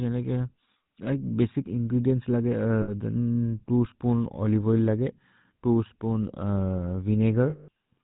जेनेके basic ingredients लगे, दो स्पून् ओलिवे ओइल् लगे, दो स्पून् विनेगर्,